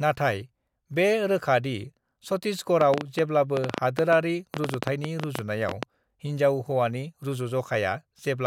नाथाय बे रोखा दि छत्तीसगढ़आव जेब्लाबो हादोरारि रुजुथायनि रुजुनायाव हिन्जाव-हौवानि रुजुजखाया